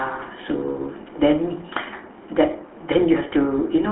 so then then then you'll have to you know